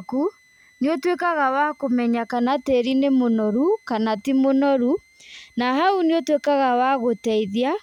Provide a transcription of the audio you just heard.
waku, nĩũtuĩkaga wa kũmenya kana tĩri nĩ mũnoru, kana ti mũnoru, na hau nĩũtuĩkaga wa gũteithia,